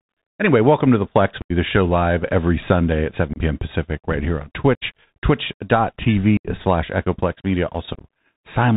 Anyway, welcome to the Plex. do the show live every Sunday at 7 p.m. Pacific right here on Twitch, twitch.tv slash Echoplex Media. Also